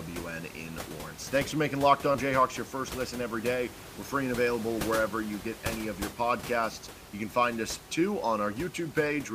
KLWN in Lawrence. Thanks for making Locked On Jayhawks your first listen every day. We're free and available wherever you get any of your podcasts. You can find us too on our YouTube page where